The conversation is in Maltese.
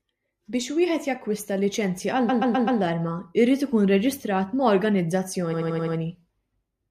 Biex wieħed jakkwista liċenzja għal arma jrid ikun irreġistrat ma' organizzazzjoni.